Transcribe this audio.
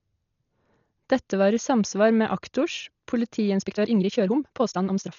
Dette var i samsvar med aktors, politiinspektør Ingrid Tjørhom , påstand om straff.